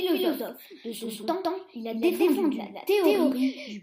philosophes de son temps, il a défendu la théorie